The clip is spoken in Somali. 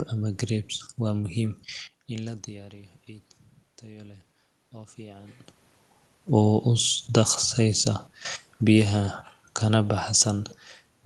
ama grapes waa muhiim in la diyaariyo ciid tayo leh oo si fiican u daaqaysa biyaha kana baxsan